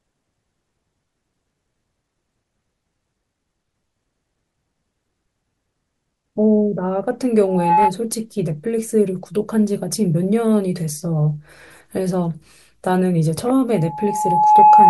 어, 나 같은 경우에는 솔직히 넷플릭스를 구독한 지가 지금 몇 년이 됐어. 그래서 나는 이제 처음에 넷플릭스를 구독한